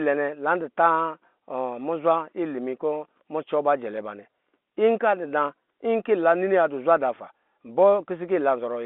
la dɔ ta muzwa ilmi kɔ mucɔ jɛlɛ ba nɛ nkɔ adɔ da nkɔ la nini adu zwa da bɔ, bɔ kisi kɔ lan zɔrɔ